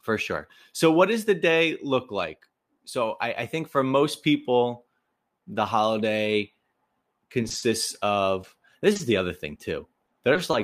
For sure. So, what does the day look like? So, I, I think for most people, the holiday consists of this is the other thing, too. There's like